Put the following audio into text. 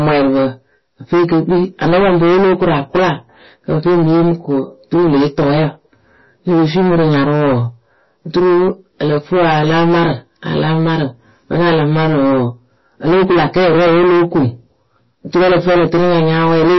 apɔŋmwɛɛrɩpǝ, fe eke kpii anɔpɔŋpǝ oo, o lóo koru akʊla. kɨ ǝ fɨ e mɨ yee mɨ ko turu wɨ le yee tʊwɛɛwɔ. Ele pe fii mɨ wɨ rɨ nyarɨ wɔɔ. turu ǝ lǝ fɨ wɨ a láa marɨ a láa marɨ vǝ́nɨ a la marɨ wɔɔ, o lóo ku lä kɛɛrɛ oo o lóo kuŋ. turu ǝ lǝ fɨ ǝ lǝ tɨnɨ nya nyáa wɛ́ɛ lée